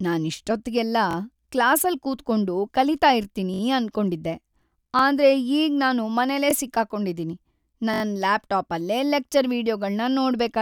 ನಾನಿಷ್ಟೊತ್ತಿಗೆಲ್ಲ ಕ್ಲಾಸಲ್‌ ಕೂತ್ಕೊಂಡು ಕಲೀತಾ ಇರ್ತೀನಿ ಅನ್ಕೊಂಡಿದ್ದೆ.. ಆದ್ರೆ ಈಗ್ ನಾನು ಮನೆಲೇ ಸಿಕ್ಕಾಕೊಂಡಿದೀನಿ, ನನ್ ಲ್ಯಾಪ್‌ಟಾಪಲ್ಲೇ ಲೆಕ್ಚರ್ ವೀಡಿಯೊಗಳ್ನ ನೋಡ್ಬೇಕಾಗಿದೆ.